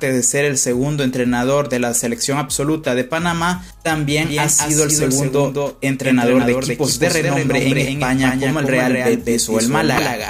de ser el segundo entrenador de la selección absoluta de Panamá, también ha sido el segundo entrenador de equipos de renombre en España como el Real Betis o el Málaga.